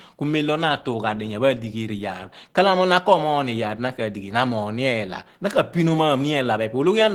Ku mem lo na atuugha diyaa pho kua leheri iyaar kala mo na ko omoogh ni iyaar na amooghini eelah na ka pinomaam ni eela pho epe pho, odoghi ana